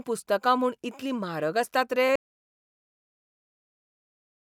पुस्तका म्हूण इतली म्हारग आसतात रे?